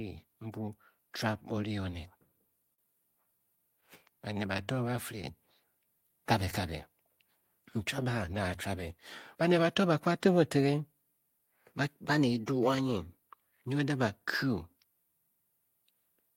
a'ole o'nel ba'nel ba tor ba flee kabe kabe ntuaba nlea tuabe ba'nel ba tor ba que tebe o'r tebe ba'nel a'du 6wa o'nel qadu Baki